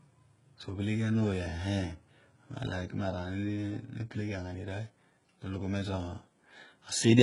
miibi edian